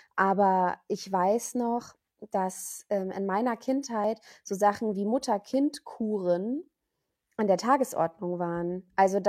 Aber ich weiß noch, dass ähm, in meiner Kindheit so Sachen wie Mutter-Kind-Kuren an der Tagesordnung waren. Also,